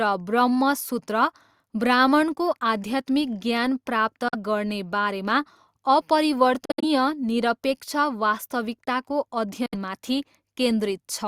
र ब्रह्म सूत्र, ब्राह्मणको आध्यात्मिक ज्ञान प्राप्त गर्ने बारेमा, अपरिवर्तनीय, निरपेक्ष वास्तविकताको अध्ययनमाथि केन्द्रित छ।